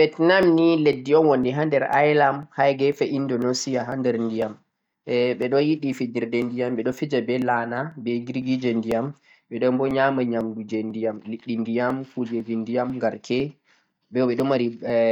Vietnam ni leddi un woni ha der Ireland ha gefe Indonesia ha der ndiyam, e ɓe ɗo yiɗi fijirde be lana be jirgi je ndiyam be ɗon bo yama yamdu je ndiyam, liɗɗi ndiyam, kujeji ndiyam garke bo ɓe ɗo mari